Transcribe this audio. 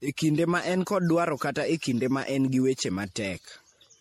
e kinde ma en kod dwaro kata e kinde ma en gi weche matek.